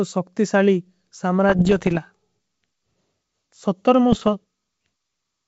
ସକ୍ତିସାଲୀ ସାମରାଜ୍ଯୋ ଥିଲା। ସତ୍ତରମସ